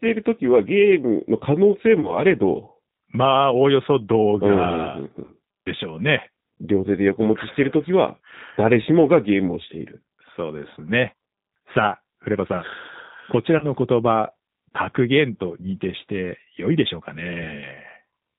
ているときはゲームの可能性れど。まあ、おおよそ動画でしょうね。うんうんうん、両手で横持ちしているときは、誰しもがゲームをしている。そうですね。さあ、フレバさん。こちらの言葉、格言と認定して良いでしょうかね。